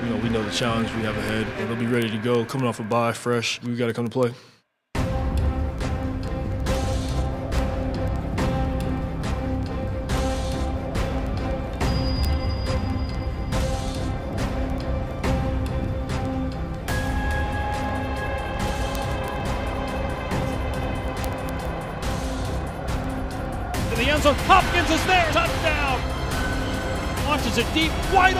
know, we know the challenge we have ahead. They'll be ready to go, coming off a bye, fresh. We've got to come to play. the end zone. Hopkins is there. Touchdown. Launches it deep. Wide